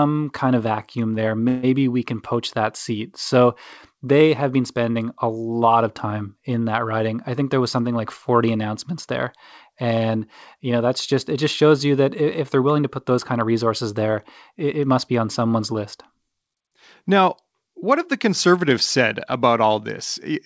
some kind of vacuum there. Maybe we can poach that seat. So they have been spending a lot of time in that riding. I think there was something like 40 announcements there. And, you know, that's just, it just shows you that if they're willing to put those kind of resources there, it, it must be on someone's list. Now, what have the conservatives said about all this? You